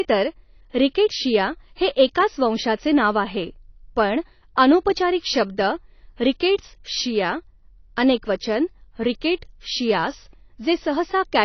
तर, रिकेट्शिया हे एकाच वंशाचे नाव आहे, पण अनौपचारिक शब्द 'रिकेट्सशिया', अनेकवचन 'रिकेट्शिआस्', जे सहसा